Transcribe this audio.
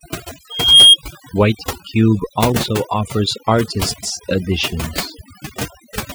White Cube also offers artists' editions.